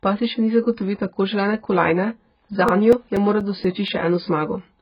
pa si še ni zagotovil tako želene kolajne, zanjo je moral doseči še eno zmago.